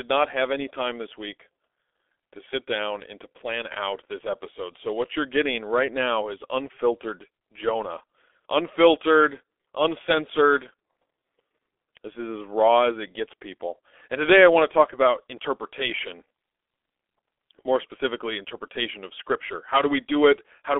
not have any time this week to sit down and to plan out this episode. So, what you're getting right now is unfiltered Jonah. Unfiltered, uncensored, this is as raw as it gets, people. And today I want to talk about interpretation. More specifically, interpretation of Scripture. How do we do it? How do